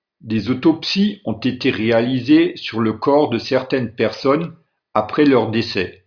Des autopsies ont été réalisées sur le corps de certaines personnes après leur décès.